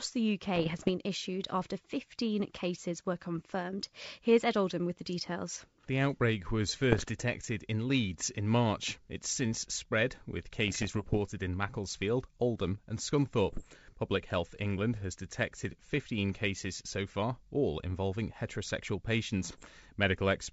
the UK has been issued after 15 cases were confirmed. Here's Ed Oldham with the details. The outbreak was first detected in Leeds in March. It's since spread, with cases reported in Macclesfield, Oldham, and Scunthorpe. Public Health England has detected 15 cases so far, all involving heterosexual patients. Medical